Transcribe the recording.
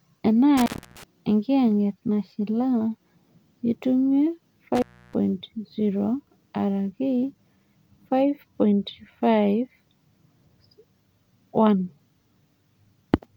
enaa enkiyang'et nashilaa intumia 5.0 araki 5.5: 1.